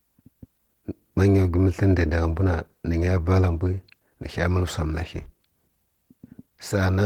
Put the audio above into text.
ma gəwi məl ni dadang mbw ni mbw vala mbw ni ə həy məl wsa məl hi saa nan